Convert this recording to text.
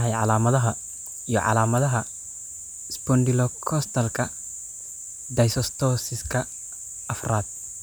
maxay calaamadaha iyo calaamadaha Spondylocostalka dysostosiska afraad?